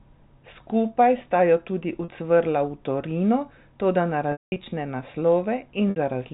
Skupaj sta jo tudi ucvrla v Torino, toda na različne naslove in za